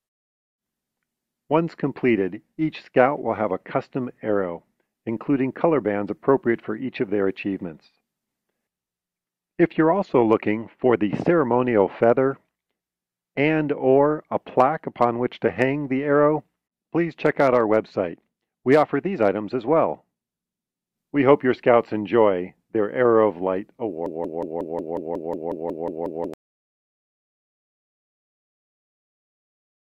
Once completed, each scout will have a custom arrow, including color bands appropriate for each of their achievements. If you're also looking for the ceremonial feather and or a plaque upon which to hang the arrow, please check out our website. We offer these items as well. We hope your scouts enjoy their Arrow of Light awards.